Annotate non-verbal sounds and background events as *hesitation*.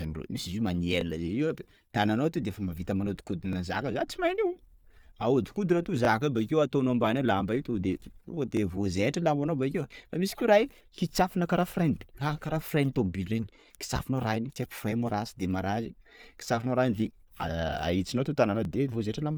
roy misy izy io manuelle zay; io aby tananao to defa mahavita manodikodina zaka, za tsy mahay an'io! ahodikodina to zaka io bakeo ataonao ambany ao lamba io, to de- to de voazaitra lambanao bakeo e! Fa misy koa raha io kitsafina kara frein, ah! Kara frein'ny tômôbilina iny! Kitsafinao raha iny, tsy haiko frein mo ratsy démarrage kitsafinao raha iny de *hesitation* ahitsinao to tananao de voazaitra